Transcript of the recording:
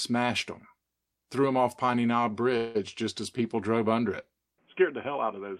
smashed them. Threw them off Piney Knob Bridge just as people drove under it. Scared the hell out of those idiots.